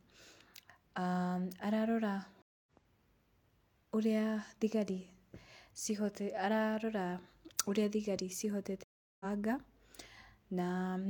aah Ararora ũrĩa thigari cihotete, ararora ũrĩa thigari cihotete gwĩbanga na